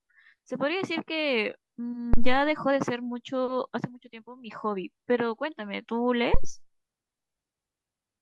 Se podría decir que mm, ya dejó de ser mucho, hace mucho tiempo mi hobby, pero cuéntame, ¿tú lees?